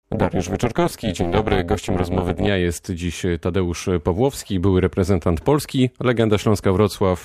Dariusz Wieczorkowski, dzień dobry. Gościem rozmowy dnia jest dziś Tadeusz Pawłowski, były reprezentant Polski, legenda Śląska Wrocław.